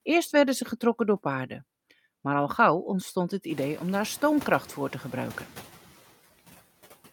Eerst werden ze getrokken door paarden, maar al gauw ontstond het idee om daar stoomkracht voor te gebruiken.